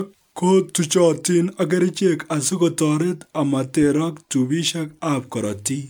ko tuchotin ak kerichek asikotoret amoterok tubisiek ab korotik